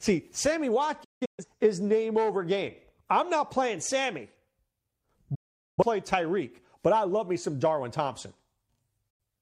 See, Sammy Watkins is name over game. I'm not playing Sammy, but play Tyreek. But I love me some Darwin Thompson.